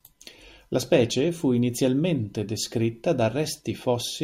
La specie fu inizialmente descritta da resti fossili